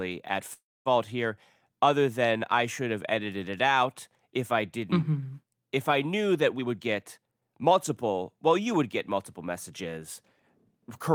really at fault here, other than I should have edited it out if I didn't. Mm-hmm. If I knew that we would get multiple, well, you would get multiple messages